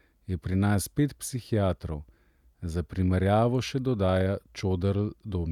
je pri nas pet psihiatrov, za primerjavo še dodaja Čoderl